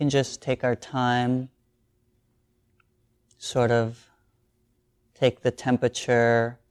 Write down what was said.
just take our time, sort of take the temperature